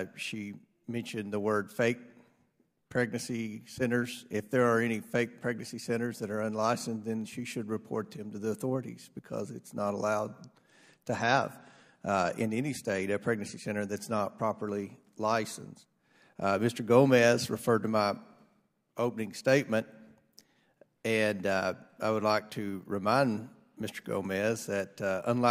she mentioned the word fake pregnancy centers, if there are any fake pregnancy centers that are unlicensed, then she should report them to the authorities because it's not allowed to have uh, in any state a pregnancy center that's not properly licensed. Uh, Mr. Gomez referred to my opening statement, and uh, I would like to remind Mr. Gomez that uh, unlike